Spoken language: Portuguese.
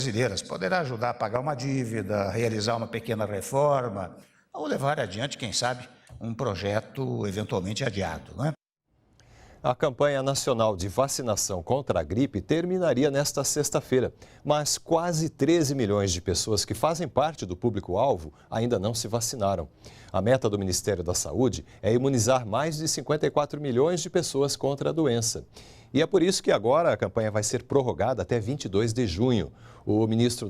brasileiras. Poderá ajudar a pagar uma dívida, realizar uma pequena reforma ou levar adiante, quem sabe, um projeto eventualmente adiado. Né? A campanha nacional de vacinação contra a gripe terminaria nesta sexta-feira, mas quase 13 milhões de pessoas que fazem parte do público-alvo ainda não se vacinaram. A meta do Ministério da Saúde é imunizar mais de 54 milhões de pessoas contra a doença. E é por isso que agora a campanha vai ser prorrogada até 22 de junho. O ministro